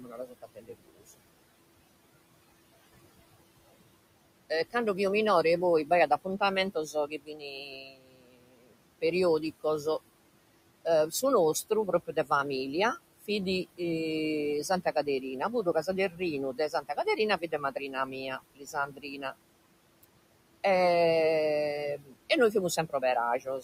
non la sun fattende pius. Cando fio minore poi b'aiat appuntamentos chi fin periodicos, su nostru, propriu de familia fit Santa Caderina puru ca su terrinu de Santa Caderina fit de madrina mia, Lisandrina e nois fimus sempre operajos